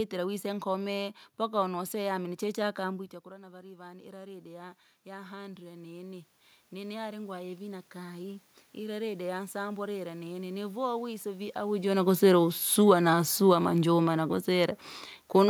wise nkome, mpaka wonoseya yami nichai chakambwite kura navale ivani ilaridi ya- yahandire nini, nini yari ngwliye vii nakayi, ila yasambarire nini, nivowa wise viahujile nakusire nisuwa na suwa manjuma nakusire,